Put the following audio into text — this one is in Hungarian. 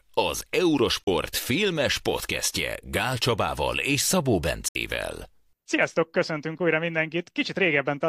az Eurosport filmes podcastje Gál Csabával és Szabó Bencével. Sziasztok, köszöntünk újra mindenkit. Kicsit régebben